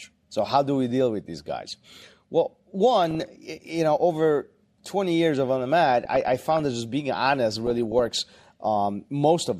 So how do we deal with these guys? Well, one, you know, over 20 years of on the mat, I, I found that just being honest really works um, most of